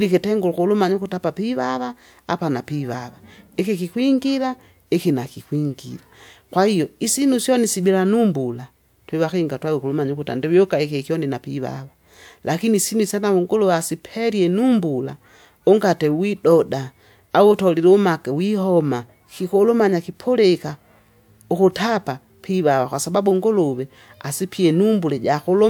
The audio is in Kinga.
kitengule ukulumanya ukui apa pivava apa napivava, iki kikwingira iki nakikwingira. Kwahiyo isyinu syone sibila numbula, twivakinga tweve ukulumanya ukuti andiviuka iki kyoni napivava. Lakini sina isyana unguruva asipelie numbula, ungarte widoda, au utolile umake wihoma, kikulumanya kipulika, ukuti apa pivava kwasababu nguruve asipie numbura ijakulumanya